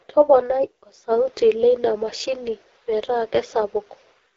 toponai osauti leina mashini metaa kesapuk